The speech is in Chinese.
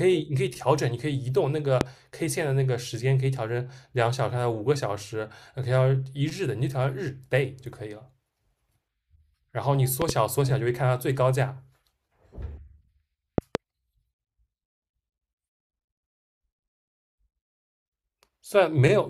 以你可以调整，你可以移动那个 K 线的那个时间，可以调成两小时、五个小时，呃可以调一日的，你就调日 day 就可以了。然后你缩小缩小就会看到最高价，虽然没有